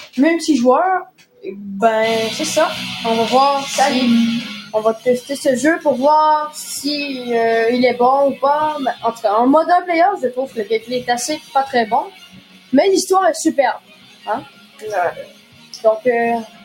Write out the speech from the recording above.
multijoueur. Et ben, c'est ça. On va voir si on va tester ce jeu pour voir si il est bon ou pas. Ben, en tout cas, en mode un player, je trouve que le gameplay est assez pas très bon, mais l'histoire est superbe. Hein? Donc